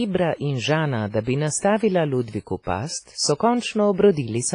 Ibra in Žana, da bi nastavila Ludviku past, so končno obrodili